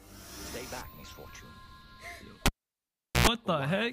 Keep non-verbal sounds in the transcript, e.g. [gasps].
Stay back, Miss Fortune. [gasps] what the heck?